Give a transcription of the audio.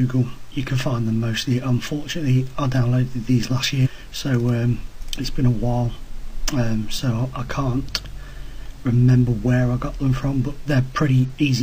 Google you can find them mostly unfortunately I downloaded these last year so um, it's been a while um, so I can't remember where I got them from but they're pretty easy